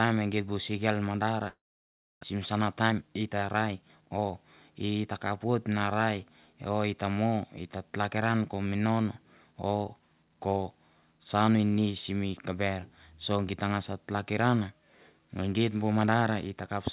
taim e geit bu single mandar, sim sana taim i ta rai o i ta kap oit na rai o i ta mo i ta tlakiran ko minon o ko saun ni simi kamber, so git ta ngas tlakiran e geit bu mandar i takap